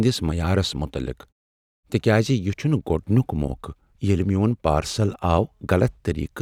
ہندس معیارس متعلق تکیازِ یِہ چھنہٕ گۄڈنیک موقع ییلِہ میون پارسل آو غلط طریقہٕ